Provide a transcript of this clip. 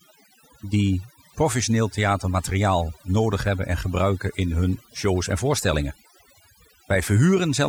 die professioneel theatermateriaal nodig hebben en gebruiken in hun shows en voorstellingen. Wij verhuren zelf